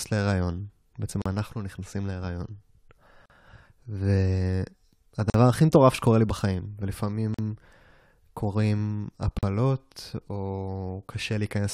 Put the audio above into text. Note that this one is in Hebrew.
להיריון. בעצם אנחנו נכנסים להיריון. והדבר הכי מטורף שקורה לי בחיים, ולפעמים... קורים הפלות, או קשה להיכנס